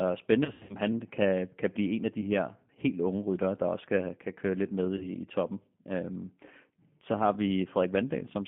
spændende at se, om han kan, kan blive en af de her helt unge ryttere, der også kan, kan køre lidt med i toppen. Øhm, så har vi Frederik Vandal, som